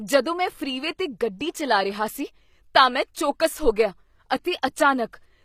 ਜਦੋਂ ਮੈਂ ਫ੍ਰੀਵੇਅ 'ਤੇ ਗੱਡੀ ਚੱਲਾ ਰਿਹਾ ਸੀ ਤਾਂ ਮੈਂ ਚੌਕਸ ਹੋ ਗਿਆ ਅਤੇ ਅਚਾਨਕ